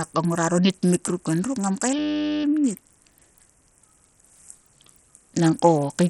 nang nguaro mi tmik ruk naga kael mit. Nankok